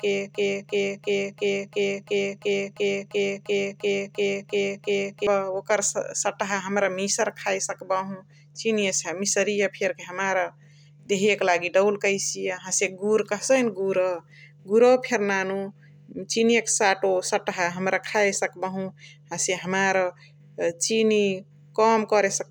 ओकर सटहा हमरा मिसरी खारी सकबहु चिनिया से मिसरिया हमार देहिया लागि दौल कर्सिय हसे गुर कहसई न गुरा । गुरौवा फेर नानु चिनिया क सटो सटहा हमरा खाय सकबहु हसे हमार चिनी कम करे